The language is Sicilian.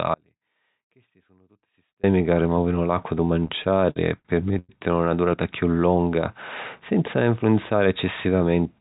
sali. sistemi ca rimòvinu l'acqua dû manciari e pirmèttinu na durata chiù longa senza nfluenzari eccessivamenti